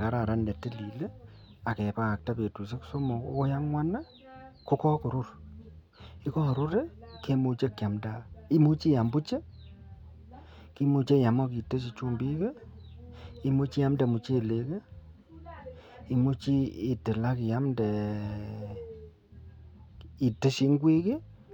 olekararan en oletilil akebakakta betushek somok akoi angwan kokarur yekarur komuche kiamda imuche iyam Buch kimuche iyam akiteshi chumbik imuche iyamde muchelek imuche itil akiyamde akiteshi ingwek